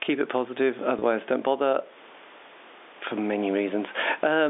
Keep it positive, otherwise, don't bother for many reasons. Um,